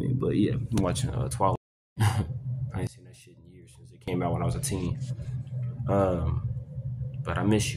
mean, but yeah, I'm watching uh, Twilight. I ain't seen that shit in years since it came out when I was a teen. Um, but I miss